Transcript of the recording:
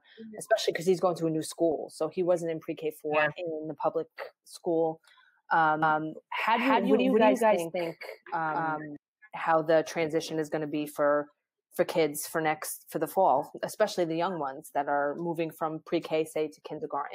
mm-hmm. especially because he's going to a new school, so he wasn't in pre K four in the public school. Um, how do you what do you guys think um, how the transition is going to be for for kids for next for the fall especially the young ones that are moving from pre-k say to kindergarten